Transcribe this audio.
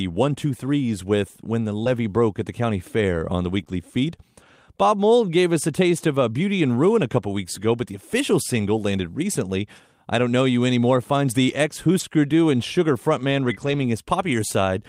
one, 123s with When the Levee Broke at the County Fair on the weekly feed. Bob Mould gave us a taste of a uh, Beauty and Ruin a couple weeks ago, but the official single landed recently. I Don't Know You Anymore finds the ex Husker Du and Sugar frontman reclaiming his poppier side